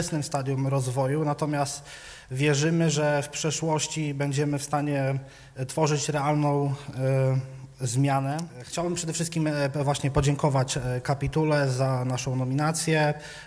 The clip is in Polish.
wczesnym stadium rozwoju, natomiast wierzymy, że w przyszłości będziemy w stanie e, tworzyć realną e, zmianę. Chciałbym przede wszystkim e, właśnie podziękować Kapitule za naszą nominację.